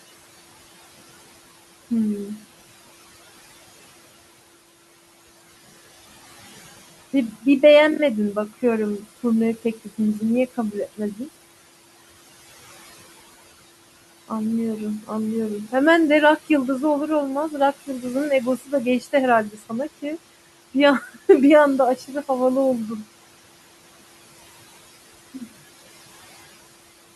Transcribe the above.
Hmm. Bir, bir beğenmedin bakıyorum turne teklifimizi. Niye kabul etmedin? Anlıyorum, anlıyorum. Hemen de rock yıldızı olur olmaz. Rock yıldızının egosu da geçti herhalde sana ki bir an, bir anda aşırı havalı oldun.